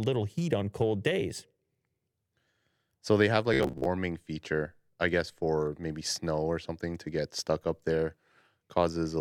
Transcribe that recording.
little heat on cold days. So they have like a warming feature, I guess, for maybe snow or something to get stuck up there. Causes a